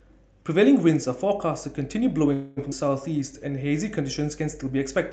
prevailing winds are forecast to continue blowing from Southeast and hazy conditions can still be expected